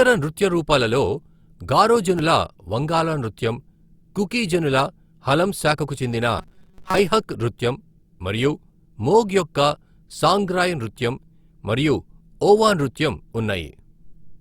నృత్య రూపాలలో గారో జనుల వంగాలా నృత్యం, కుకి జనుల హలం శాఖకు చెందిన హై హక్ నృత్యం, మరియు మోగ్ యొక్క సాంగ్రాయ్ నృత్యం మరియు ఓవా నృత్యం ఉన్నాయి.